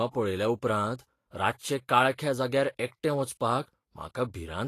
पळयल्या उपरांत रातचें काळख्या जाग्यार एकटें वचपाक म्हाका भिरांत